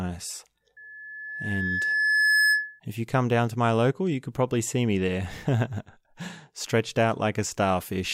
nice. And if you come down to my local, you could probably see me there. stretched out like a starfish.